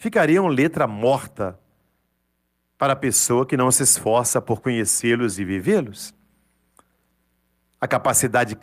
ficariam letra morta para a pessoa que não se esforça por conhecê-los e vivê-los. A capacidade